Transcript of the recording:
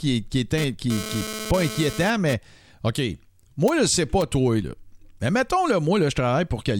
qui, qui, est qui, est pas inquiétante, mais OK. Moi, je sais pas toi, là. Mais mettons, là, moi, là, je travaille pour